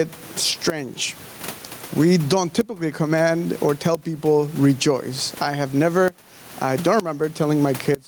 strange. We don't typically command or tell people rejoice. I have never, I don't remember telling my kids,